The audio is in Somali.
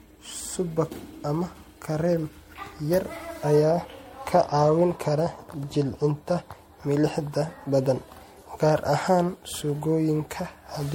subag ama kareem yar ayaa kaa caawin kara jilcinta milixda badan, gaar ahaan suugooyinka. Haddii